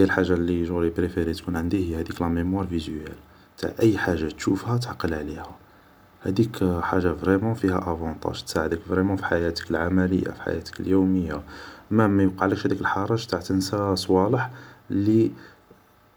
الحاجة لي جوري بريفري تكون عندي هيا هديك لا ميموار فيزوال تاع أي حاجة تشوفها تعقل عليها هاديك حاجة فريمون فيها أفونتاج تساعدك فريمون في حياتك العملية في حياتك اليومية مام ميوقعلكش هداك الحرج تاع تنسى صوالح لي